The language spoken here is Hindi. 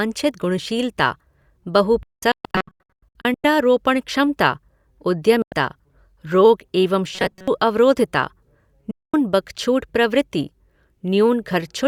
वांछित गुणशीलता, बहुप्रसवता, अण्डारोपण क्षमता, उद्यमिता, रोग एवं शत्रु अवरोधिता, न्यून बकछूट प्रवृत्ति, न्यून घरछुट